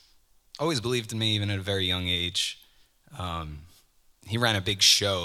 always believed in me even at a very young age. Um, he ran a big show